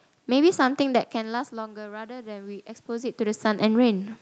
maybe something that can last longer rather than we expose it to the sun and rain